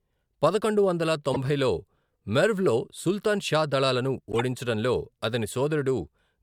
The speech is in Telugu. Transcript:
పదకొండు వందల తొంభైలో మెర్వ్లో సుల్తాన్ షా దళాలను ఓడించడంలో అతని సోదరుడు